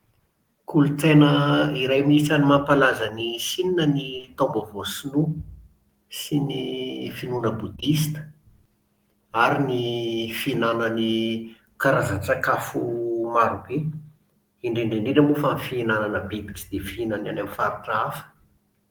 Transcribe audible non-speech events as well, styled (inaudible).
Kolontsaina iray anisan'ny mampalaza an'i Shina ny (hesitation) Taombaovao shinoa sy ny (hesitation) finoana bodista, ary ny (hesitation) fihinanany (hesitation) karazan-tsakafo (hesitation) marobe. Indrindra indrindra moa fa ny fihinanana biby tsy dia fihinan'ny any amin'ny faritra hafa.